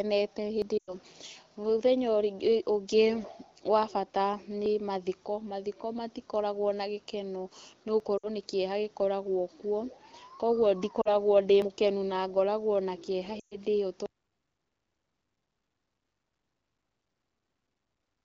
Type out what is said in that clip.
ngenete hĩndĩ Mũthenya ũngĩ wa bata nĩ mathiko. Mathiko matikoragwo na gĩkeno nĩ gũkorwo nĩ kĩeha gĩkoragwo kuo. Koguo ndikoragwo ndĩ mũkenu na ngoragwo na kĩeha hĩndĩ ĩyo.